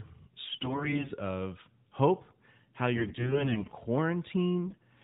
stories of hope, how you're doing in quarantine.